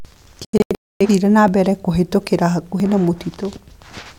Kĩrĩndĩ gĩathire na mbere kũhĩtũkĩra hakuhĩ na mũtitũ.